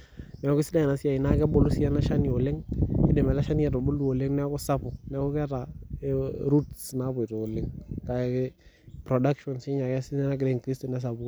Neeku sidai ena siai, naa kebulu sii ele shani oleng'. Kiidim ele shani atubulu oleng' neeku sapuk. Neeku keeta roots naapoito oleng'. Kake production sinye ake sininye nakira a increase tenesapuku